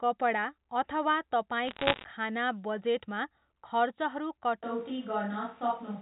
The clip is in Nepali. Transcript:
कपडा, अथवा तपाईँको खाना बजेटमा खर्चहरू कटौती गर्न सक्नुहुन्छ।